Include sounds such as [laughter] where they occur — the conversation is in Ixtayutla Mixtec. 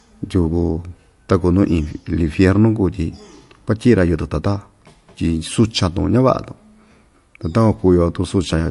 [unintelligible] takuu nu iin [unintelligible] infuernu kuu tyi kuatyi'i‑ra yutun tata tyi suchan‑tun ñava'a‑tun ta takuan kuu‑yo tu suchan‑yo